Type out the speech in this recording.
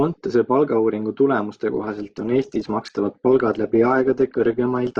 Fontese palgauuringu tulemuste kohaselt on Eestis makstavad palgad läbi aegade kõrgemail